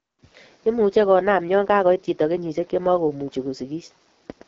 Imuche konam yan kakoit chito kenyisiek chemokumuchi kosigis